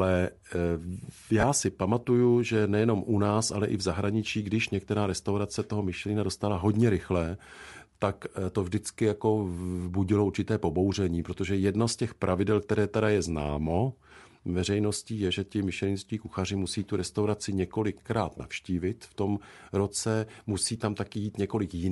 ale eh, já si pamatuju, že nejenom u nás, ale i v zahraničí, když některá restaurace toho Michelina dostala hodně rychle, tak to vždycky jako budilo určité pobouření, protože jedno z těch pravidel, které teda je známo, veřejností je, že ti myšelinskí kuchaři musí tu restauraci několikrát navštívit v tom roce, musí tam taky jít několik